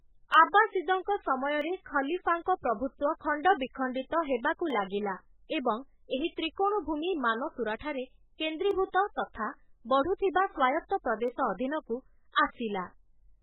ଆବ୍ବାସିଦଙ୍କ ସମୟରେ, ଖଲିଫାଙ୍କ ପ୍ରଭୁତ୍ୱ ଖଣ୍ଡ ବିଖଣ୍ଡିତ ହେବାକୁ ଲାଗିଲା ଏବଂ ଏହି ତ୍ରିକୋଣଭୂମି ମାନସୁରାଠାରେ କେନ୍ଦ୍ରୀଭୂତ ତଥା ବଢୁଥିବା ସ୍ୱାୟତ୍ତ ପ୍ରଦେଶ ଅଧୀନକୁ ଆସିଲା ।